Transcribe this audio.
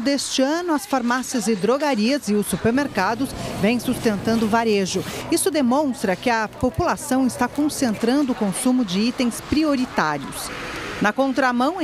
deste ano as farmácias e drogarias e os supermercados vêm sustentando o varejo. Isso demonstra que a população está concentrando o consumo de itens prioritários. Na contramão,